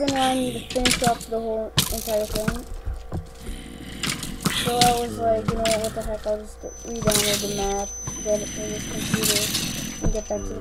wanted me to finish off the whole entire thing, so I was like, you know what, what the heck, I'll just re-download the map, get it from this computer, and get back to